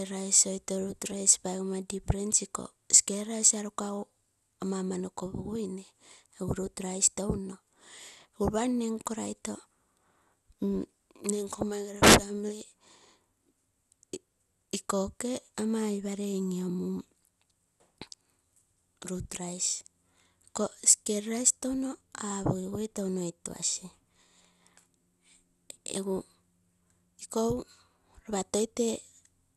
skel rice anekagu ama noko renreguine. Egu ikoo roots rice touno, egu ropa nne nkoma gere family iko oke ama oipalei in lomung roots rice, iko skel rice toino apogigui iko ama ituasi egu ikou ropa toi tee.